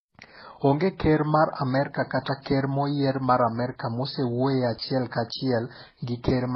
Onge ker mar Amerka kata ker moyier mar Amerka mosewuoye achiel ka chiel gi ker